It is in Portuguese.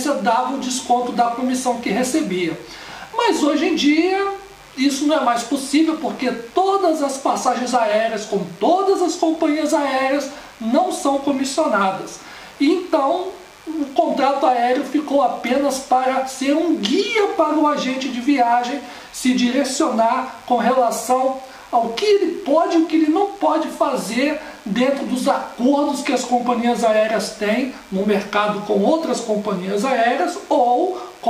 dava o desconto da comissão que recebia. Mas hoje em dia isso não é mais possível porque todas as passagens aéreas com todas as companhias aéreas não são comissionadas. Então, o contrato aéreo ficou apenas para ser um guia para o agente de viagem se direcionar com relação ao que ele pode e o que ele não pode fazer dentro dos acordos que as companhias aéreas têm no mercado com outras companhias aéreas ou